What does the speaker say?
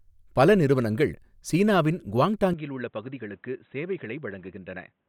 பல நிறுவனங்கள் சீனாவின் குவாங்டாங்கில் உள்ள பகுதிகளுக்கு சேவைகளை வழங்குகின்றன.